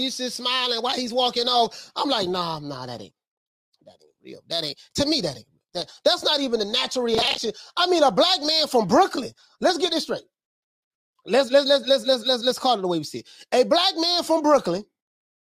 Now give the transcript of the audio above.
you sit smiling while he's walking off. I'm like, nah, nah, that ain't that ain't real. That ain't to me, that ain't that, that's not even a natural reaction. I mean, a black man from Brooklyn. Let's get this straight. Let's let's let's let's let's let's let's call it the way we see it. A black man from Brooklyn.